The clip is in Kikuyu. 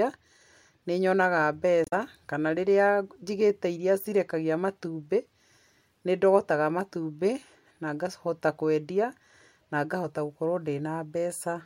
nĩnyonaga mbeca, kana rĩrĩa njigĩte iria cirekagia matumbĩ, nĩndogotaga matumbi na ngahota kwendia nangahota gũkorwo ndĩna mbeca